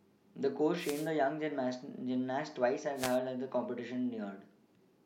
the coach trained the young gymnast twice as hard as the competition neared